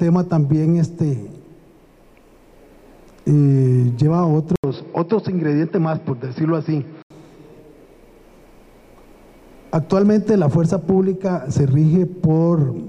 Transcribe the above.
tema también este, eh, lleva otros, otros ingredientes más, por decirlo así. Actualmente la fuerza pública se rige por